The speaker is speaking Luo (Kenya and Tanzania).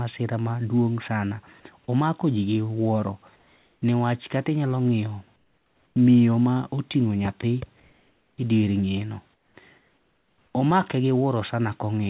masira maduong' sana. Omako ji gi wuoro newach kata inyalo ng'iyo miyo ma oting'o nyathi e dier ng'eyeno., omake gi wuoro sana kong'iyo.